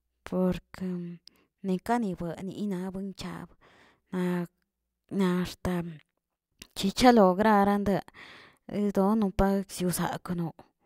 por ke nikani buedeni na buin chab, na- na axta chichalo graran' diono pag siziaknoꞌ,